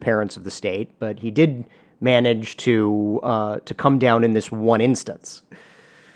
parents of the state, but he did manage to uh, to come down in this one instance.